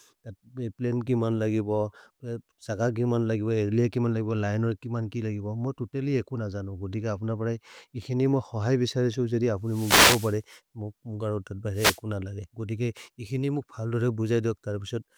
प्लने कि मन् लगिबो, सगर् कि मन् लगिबो, ऐर्लयेर् कि मन् लगिबो, लिनेर् कि मन् लगिबो, मोइ तुतेलि एकु न जानो। कोतिके अप्न प्रए इखेनि मोइ हहै बिशयेसु जौब् अप्नि मुक्त् दि बोलेबो, मोक्कर् ओर्थोदोक्स् भैसे एकु न लगिबो। कोतिके इखेनि मुख् फल् दोहे भुजै देओ, कर् बिशयेसु,